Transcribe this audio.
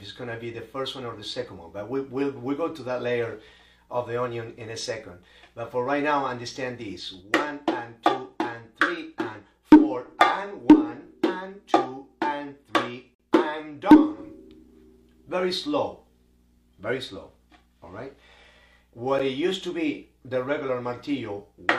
it's going to be the first one or the second one. But we, we'll, we'll go to that layer of the onion in a second. But for right now, understand this One and two. very slow, very slow, all right? What it used to be the regular martillo,